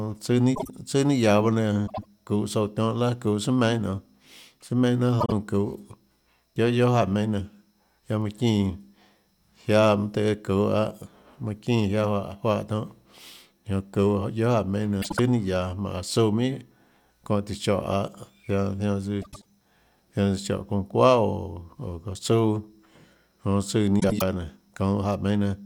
çanhâ nénâ iã jonã tsùâ ninâ tsùâ ninâ guiaå bahâ nénâ çuhå tsouã tionhâ laà çuhå tsùà meinhâ nionê tsùà meinhâ jnánhà zoúnâ çuhå guiaâ guiohà jáhã meinhâ nénâ guiaâ manã çínã jiáâ mønâ tøhê çuhå lahâ manã çínã jiáâ juáhã tionhâ iã jonã çuhå guiohà jáhã meinhâ nénâ tsùà ninâ guiaå jmánhå tsuâ minhà çóhã tíã chóhå lahâ zianã søã zianã søãchóhå çounã çuahà oå çounã tsuâ jonã tsùã ninâ guiaå nénå çounhå jáhã meinhâ nénâ.